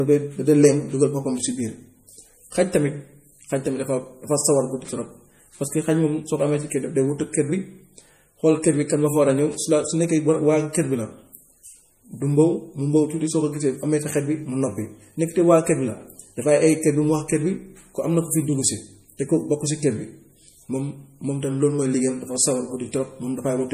da koy da koy lem dugal boppam bi ci biir. Xaj tamit xaj tamit dafa dafa sawar guddi trop parce que xaj moom soo ko amee si kër day wottu kër bi xool kër bi kan moo fi war a ñëw su la su nekkee waa kër bi la du mbów mu mbów tuuti soo ko gisee xàmmee sa xet bi mu noppi ndekete waa kër bi la dafay ey kër bi mu wax kër bi ko am na ku fiy duggu si te kooku bokkul si kër bi moom moom tam loolu mooy liggéeyam dafa sawar guddi trop moom dafaa wottu